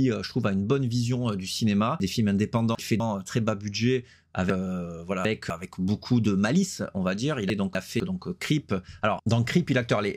je trouve, a une bonne vision du cinéma. Il fait des films indépendants, très bas budget, avec euh, voilà avec beaucoup de malice on va dire il a fait donc donc euh, Creep alors dans Creep il acteur les,